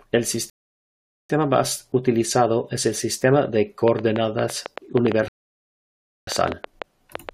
El sistema más utilizado es el Sistema de Coordenadas Universal.